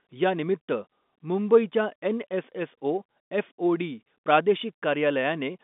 यानिमित्त मुंबईच्या NSSO FOD प्रादेशिक कार्यालयाने